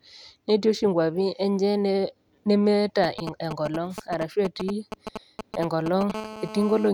netii oshi inkwapi enye nemeata enkolong' ashu etii enkolong'